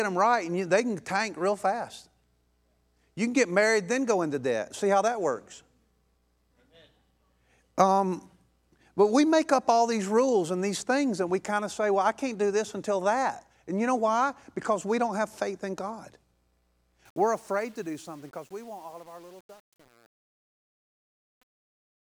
them right and you, they can tank real fast. You can get married, then go into debt. See how that works. Um, but we make up all these rules and these things, and we kind of say, well, I can't do this until that. And you know why? Because we don't have faith in God. We're afraid to do something because we want all of our little ducks in a row. Sometimes churches